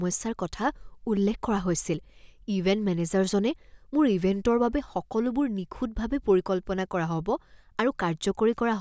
সমস্যাৰ কথা উল্লেখ কৰা হৈছিল। ইভেণ্ট মেনেজাৰজনে মোৰ ইভেণ্টৰ বাবে সকলোবোৰ নিখুঁতভাৱে পৰিকল্পনা কৰা হ'ব আৰু কাৰ্যকৰী কৰা